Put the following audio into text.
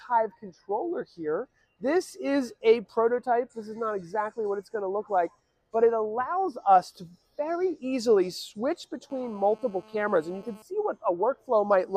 Hive controller here. This is a prototype. This is not exactly what it's going to look like, but it allows us to very easily switch between multiple cameras. And you can see what a workflow might